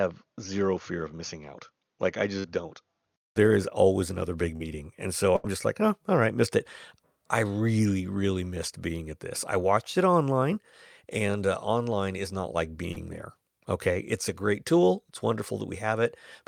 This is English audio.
have zero fear of missing out. Like, I just don't. There is always another big meeting. And so I'm just like, oh, all right, missed it. I really, really missed being at this. I watched it online, and uh, online is not like being there. Okay, it's a great tool. It's wonderful that we have it,